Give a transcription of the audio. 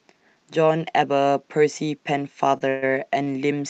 John Eber Percy Pennefather and Lim